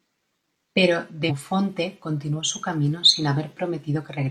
Pero Demofonte continuó su camino sin haber prometido que